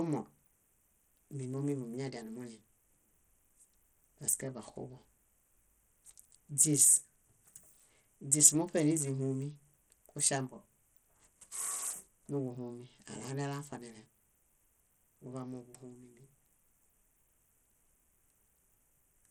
odumo, mimo mími muñadianumulim, paske baxuḃom. Źís, źís muṗe níźihumin, kuŝambo, núġuhumin alanelafa nilem, múḃamoġuhumimi.